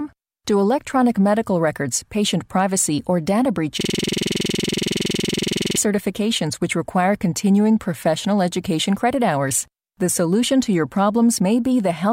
Do electronic medical records, patient privacy, or data breaches certifications which require continuing professional education credit hours? The solution to your problems may be the